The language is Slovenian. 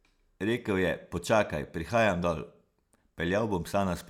Rekel je, počakaj, prihajam dol, peljal bom psa na